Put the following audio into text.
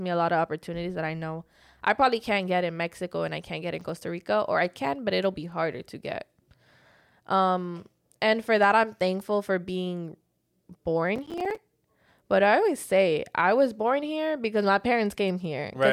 me a lot of opportunities that I know I probably can't get in Mexico and I can't get in Costa Rica, or I can, but it'll be harder to get. Um, and for that, I'm thankful for being born here. But I always say I was born here because my parents came here. Because